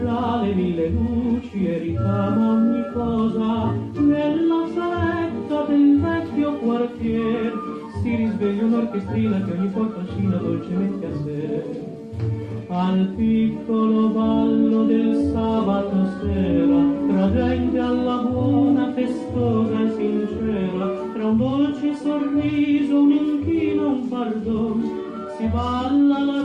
tra le mille luci e ricama ogni cosa nella saletta del vecchio quartier si risveglia un'orchestrina che ogni porta scina dolcemente a sé al piccolo ballo del sabato sera tra gente alla buona festosa e sincera tra un dolce sorriso un inchino un pardon si balla la